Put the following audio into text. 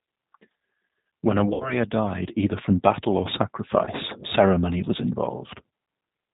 When a warrior died either from battle or sacrifice, ceremony was involved.